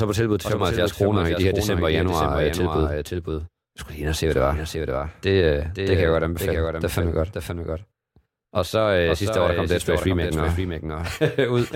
og så på tilbud til 75 kroner i det her december-januar-tilbud. Øh, jeg skulle lige ind og se, hvad det var. Det, øh, det kan jeg godt anbefale. Det fandt jeg godt. Og så øh, sidste år, der kom Dead Space Remaken og